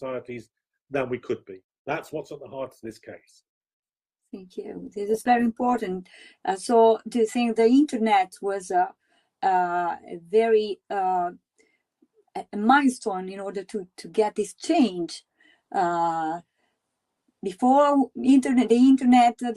societies than we could be. That's what's at the heart of this case. Thank you. This is very important. Uh, so, do you think the internet was a, a very uh, a milestone in order to to get this change? Uh, before internet, the internet, the